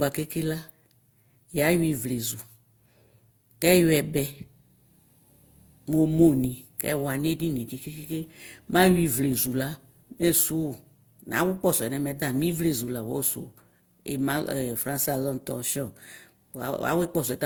bʋakela yayɔ ivlezʋ la mɛ esʋwʋ nawʋ kpɔsɔɛ nɛmɛ ta mɛ ivlezʋ la wasʋ ema frasɛ azɔnʋ tɔshɔ awʋ akpɔsɔɛ ta